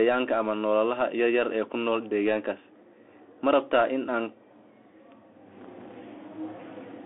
kunool.